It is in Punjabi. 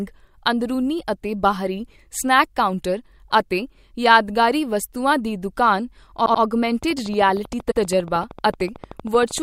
ਅੰਦਰੂਨੀ ਅਤੇ ਬਾਹਰੀ ਸਨੈਕ ਕਾਊਂਟਰ ਅਤੇ ਯਾਦਗਾਰੀ ਵਸਤੂਆਂ ਦੀ ਦੁਕਾਨ ਔਗਮੈਂਟਿਡ ਰੀਐਲਿਟੀ ਤਜਰਬਾ ਅਤੇ ਵਰਚੁਅਲ